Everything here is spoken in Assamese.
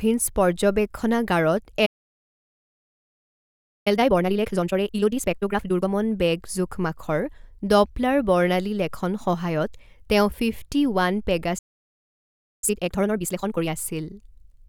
প্ৰভিন্স পৰ্যবেক্ষণাগাৰত এল ডাই বৰ্ণালীলেখ যন্ত্ৰৰে ইলোডি স্পেক্টোগ্ৰাফ দুৰ্গমনবেগ জোখমাখৰ ডপলাৰ বৰ্ণালীলেখন সহায়ত তেওঁ ফিফটি ওৱান পেগাচিত একধৰণৰ বিশ্লেষণ কৰি আছিল।